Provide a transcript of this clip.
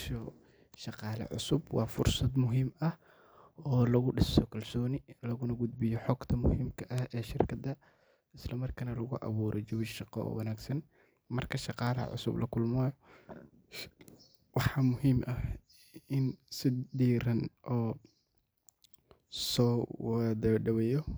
shaqaale cusub waa fursad muhiim ah oo lagu dhiso kalsooni, lagu gudbiyo xogta muhiimka ah ee shirkadda, isla markaana lagu abuuro jawi shaqo oo wanaagsan. Marka shaqaalaha cusub la kulmayo, waxaa muhiim ah in si diirran loo soo dhaweeyo,